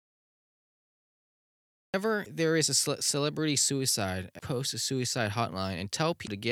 Whenever there is a celebrity suicide, reposts a suicide hotline and tell people to get